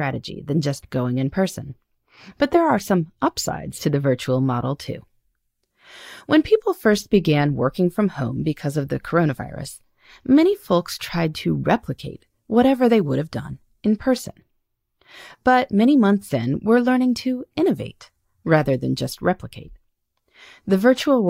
strategy than just going in person. But there are some upsides to the virtual model, too. When people first began working from home because of the coronavirus, many folks tried to replicate whatever they would have done in person. But many months in, we're learning to innovate rather than just replicate. The virtual